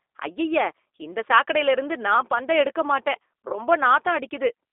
அய்யய்ய! இந்த சாக்கடைல இருந்து நான் பந்த எடுக்க மாட்டேன். ரொம்ப நாத்தம் அடிக்குது